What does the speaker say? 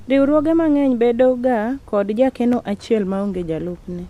riwruoge mang'eny bedo ga kod jakeno achiel maonge jalupne